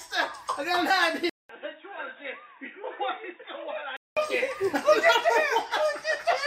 I got an idea you want to see. You want to